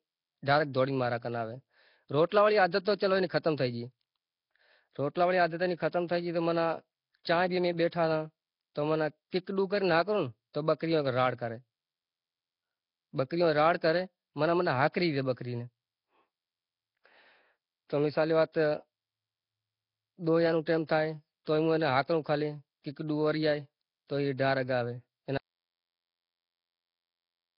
ڈائرئکٹ دوڑی کری مارا کن آوے۔ روٹلا تو چلو عادت تو اینے ختم تھئی گئی روٹلا واڑی عادع اینے ختم تھئی گئی تو معنی چائیں نے بی اینے بے ٹھانا تو معنی کک ڈو کری نے ہاکروں نا تو بکری اولی راڑ کرے۔ بکری ہوے راڑ کرے، معنی ہاکری نے بکری نے تو مثال نی وات دوھیا نو ٹائم تھائی تو ہوں اینے ہاکروں خالی کک ڈو تو ای دوڑی ائے ڈائریکٹ آئے اینا